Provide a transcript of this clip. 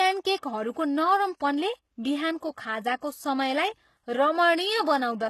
प्यानकेकहरूको नरमपनले बिहानको खाजाको समयलाई रमणीय बनाउँदछ।